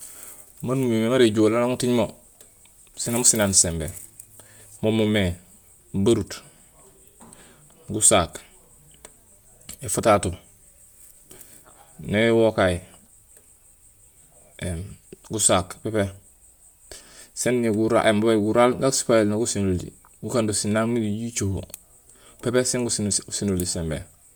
maan umimé mara éjoola néni utiiŋ mo, sénaaŋ muséén aan sembé mo moomé baruut, gusaak, éfatato, naŋ éwokaay, éém gusaak pépé. Sen ñé guraal, éém babaaj guraal gaan sipaayoli naa guséén oli gukando sinaaŋ miin jiju jicohoo, pépé sen guséén oli